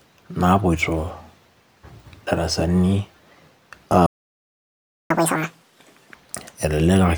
darasani apuo aisuma elelek